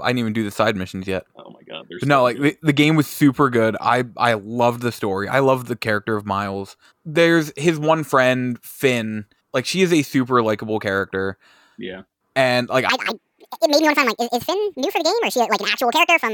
I didn't even do the side missions yet. Oh my god! no, like the, the, game was super good. I I loved the story. I loved the character of Miles. There's his one friend Phin. Like she is a super likable character. Yeah. And like I I, it made me want to find. I'm like, is is Phin new for the game or is she a, like an actual character from